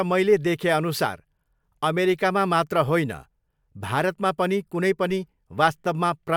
मैले देखे अनुसार अमेरिकामा मात्र होईन भारतमा पनि कुनै पनि वास्तवमा